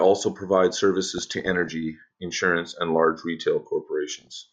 also provide services to energy, insurance and large retail corporations.